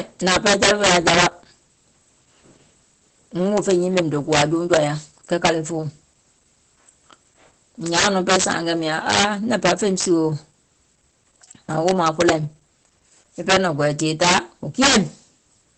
yè wii yaȧ jawa, kɛɛ wuŋ fè nyimèè mìŋ do kùwȧ jɔ̀ȧuŋ nyȧŋ, kɛɛ kȧle fòuŋ, mìŋ nyȧauŋ pɛɛ mìȧŋ aa nɛ̀ŋ bȧ fèìm sèwè, wȧȧŋ oldmȧaŋ folȧim, e pɛɛ nɔ̀ŋ gɔ̀ì tìyèe taai, wò kiɛ̀ìm,